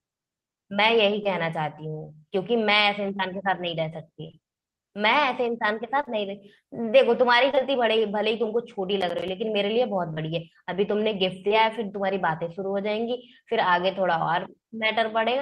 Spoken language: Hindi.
मैं यही कहना चाहती हूँ क्योंकि मैं ऐसे इंसान के साथ नहीं रह सकती मैं ऐसे इंसान के साथ नहीं रह देखो तुम्हारी गलती भले भले ही तुमको छोटी लग रही हो लेकिन मेरे लिए बहुत बड़ी है अभी तुमने गिफ्ट दिया है फिर तुम्हारी बातें शुरू हो जाएंगी फिर आगे थोड़ा और मैटर बढ़ेगा